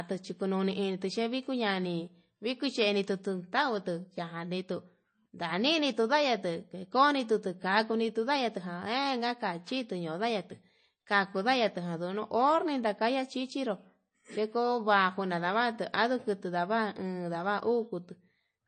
tuku noni yetuviku nduku ñani, viko xhenitu tututai nituu yanini tutuyadatu tikonitu tuu ka'a takuni kakuni tundaya tuu ndakanja, chituu nodayatu kakudayatu kuno ornikaya chijiró, chekuu kunu ndatu ano kutu ndavatu ndava uno njutu